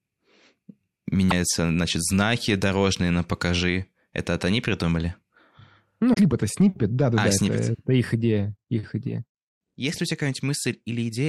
меняются, значит, знаки дорожные на покажи. Это от они придумали? Ну, клип, это сниппет, да, да, а, да. Сниппет. Это, это их идея, их идея. Есть ли у тебя какая-нибудь мысль или идея,